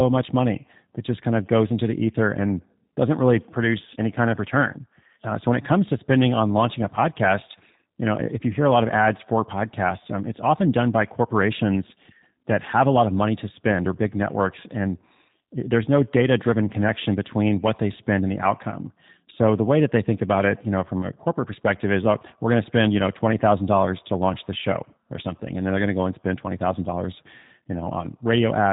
much money that just kind of goes into the ether and doesn't really produce any kind of return. Uh, so when it comes to spending on launching a podcast, you know, if you hear a lot of ads for podcasts, um, it's often done by corporations that have a lot of money to spend or big networks and there's no data driven connection between what they spend and the outcome. So the way that they think about it, you know, from a corporate perspective is, oh, we're going to spend, you know, $20,000 to launch the show or something. And then they're going to go and spend $20,000, you know, on radio